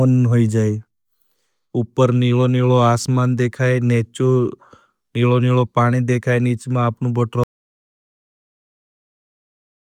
मन होई जाई। ऊपर नीलों नीलों आसमान डिकाओ नीचे नीलों नीलों पानी दिखाओ।